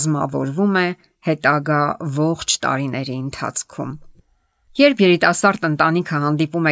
կազմավորվում է հետագա ողջ տարիների ընթացքում։ Երբ երիտասարդ ընտանիքը հանդիպում է